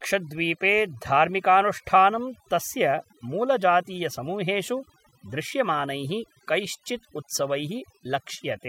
लक्षद्वीपे धार्मिकानुष्ठानं तस्य मूलजातीयसमूहेषु दृश्यमानैः कैश्चिद् उत्सवैः लक्ष्यते।